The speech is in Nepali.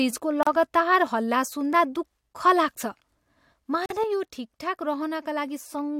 फ्रिजको लगातार हल्ला सुन्दा दुख लाग्छ, मानौँ यो ठिकठाक रहनाका लागि